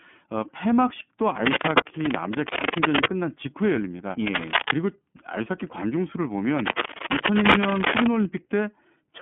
어, 폐막식도 아이스하키 남자 결승전이 끝난 직후에 열립니다. 예. 그리고 아이스하키 관중수를 보면 2006년 토리노올림픽 때